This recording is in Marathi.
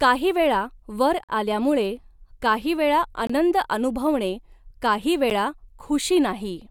काहीवेळा वर आल्यामुळे काहीवेळा आनंद अनुभवणे काहीवेळा ख़ुशी नाही.